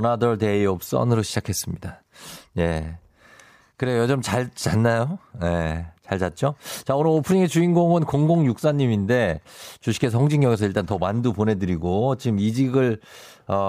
Another Day of Sun으로 시작했습니다. 예. 그래요. 요즘 잘 잤나요? 예. 잘 잤죠? 자, 오늘 오프닝의 주인공은 0064님인데 주식회사 홍진경에서 일단 더 만두 보내드리고 지금 이직을, 어,